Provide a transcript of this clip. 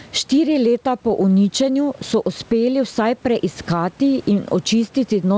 Štiri leta po uničenju so uspeli vsaj preiskati in očistiti dno